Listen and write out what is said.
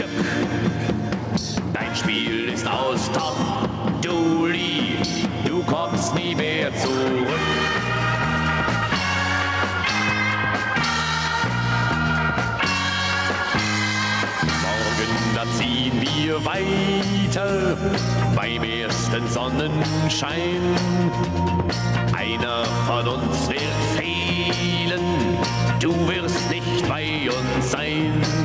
Dein Spiel ist aus, Tom du lieb, du kommst nie mehr zurück. da ziehen wir weiter beim ersten Sonnenschein. Einer von uns wird fehlen, du wirst nicht bei uns sein.